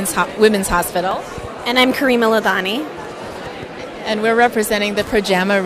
Women's, Hospital. And I'm Karima Ladani. And we're representing the Projahnmo